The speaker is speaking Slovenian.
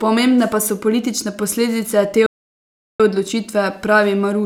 Pomembne pa so politične posledice te odločitve, pravi